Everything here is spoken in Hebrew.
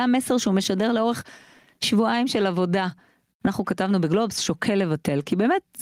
המסר שהוא משדר לאורך שבועיים של עבודה. אנחנו כתבנו בגלובס, שוקל לבטל, כי באמת